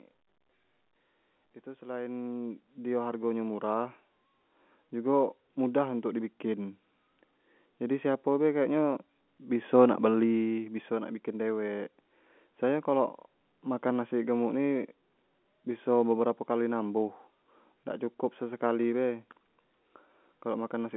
itu selain dio hargo nyo murah, jugo mudah untuk di bikin, jadi siapo pun raso nyo biso nak beli, biso nak bikin dewek, sayo kalo makan nasi gemuk beberapo kali nambuh, dak cukup sesekali bae kalo makan nasi